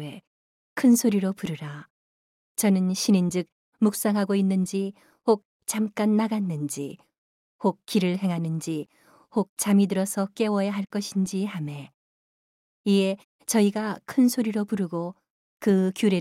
큰 소리로 부르라. 저는 신인즉 묵상하고 있는지 혹 잠깐 나갔는지 혹 길을 행하는지 혹 잠이 들어서 깨워야 할 것인지 하매 이에 저희가 큰 소리로 부르고 그 규례를